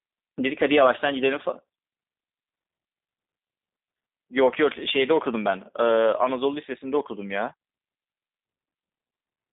Dedik hadi yavaştan gidelim falan. Yok yok şeyde okudum ben. Ee, Anadolu Lisesi'nde okudum ya.